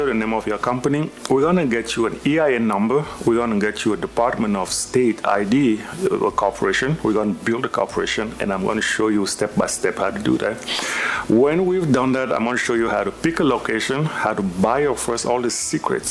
the name of your company. We're going to get you an EIN number. We're going to get you a Department of State ID a corporation. We're going to build a corporation and I'm going to show you step by step how to do that. When we've done that, I'm going to show you how to pick a location, how to buy your first, all the secrets